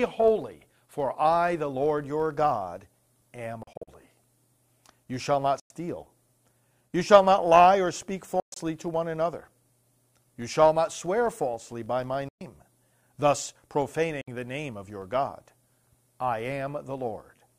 holy for I, the Lord your God, am holy. You shall not steal. You shall not lie or speak falsely to one another. You shall not swear falsely by my name, thus profaning the name of your God. I am the Lord.